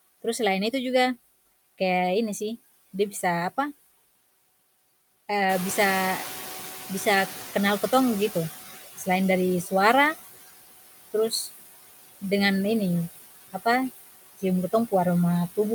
Trus selain itu juga kaya ini sih de bisa bisa, bisa kenal kitong begitu selain dari suara trus dengan ini cium kitong punya aroma tubuh